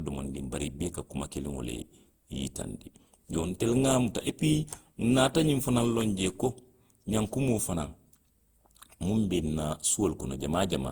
domondiŋ bari i bee ka kuma kiliŋo le yitandi. Iyoo ntelu nŋa muta, epii. n naata ňiŋ fanaŋ loŋ jee ko ňankumoo fanaŋ. muŋ be nna suolu kono jamaa jamaa.